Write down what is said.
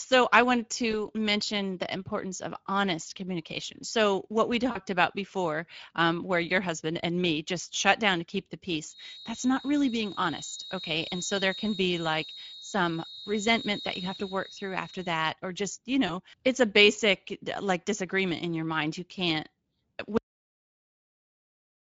So I wanted to mention the importance of honest communication. So, what we talked about before, um, where your husband and me just shut down to keep the peace, that's not really being honest. Okay. And so there can be like some resentment that you have to work through after that, or just, you know, it's a basic like disagreement in your mind. You can't with